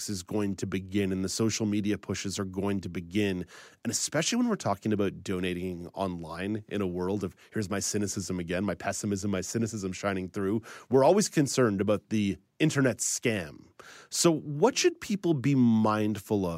is going to begin and the social media pushes are going to begin. And especially when we're talking about donating online in a world of here's my cynicism again, my pessimism, my cynicism shining through, we're always concerned about the internet scam. So, what should people be mindful